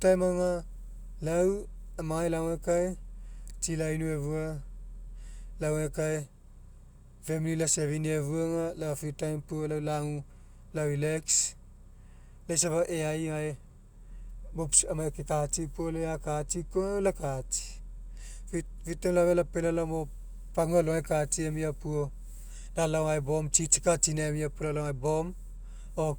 time aga lau amagai lauegekae tsi lainu efua lauegekae famili la'servein'ii efua aga la free time puo lau lagu la'relax laisa e'ai gae mops amagai kekatsi puo lai akatsi koa aga lai akatsi. Free time lafia lapealai lalao gamo pagua alogai katsi emia puo lalao gae bomb tsitsi katsini emia puo gae lalao gae bomb o